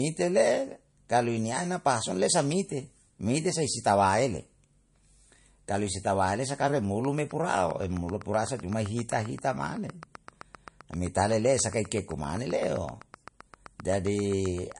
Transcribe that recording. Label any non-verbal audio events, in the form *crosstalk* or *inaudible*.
renite le'e kaliniana pasun le sarmite, mite sei si tawaele, kalu si tawaele saka remmulu me pura ao, em mulur purasa cuma hita hita mane. Um me tale le sake ke kuma ale le'e *hesitation* jadi